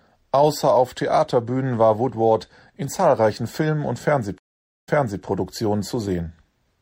Außer auf Theaterbühnen war Woodward in zahlreichen Filmen und Fernsehproduktionen zu sehen.